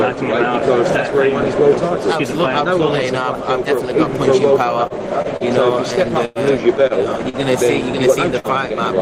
knocking him out because that's where he his world title. Absolutely, absolutely. No and I've, definitely got punching power. You know, so you step and, up and uh, lose your belt, you know, you're gonna see you're gonna see the fight my,